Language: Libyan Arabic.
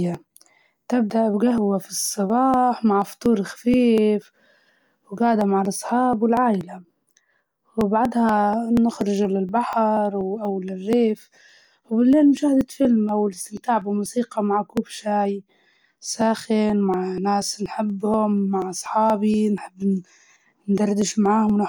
ديما نكون مع العايلة، ونمشو للمطاعم، أو نتجمعو في بيت، ونبيه يكون يوم هادي فيه جعدة حلوة مع الأهل، أوأصدقاء، و يكون في وقت للراحة وندير شي مفيد زي نجراأكتاب، أو نشاهد